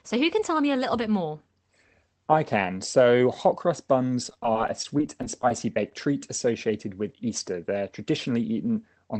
so, who can tell me a little bit more? I can. So, hot cross buns are a sweet and spicy baked treat associated with Easter. They're traditionally eaten on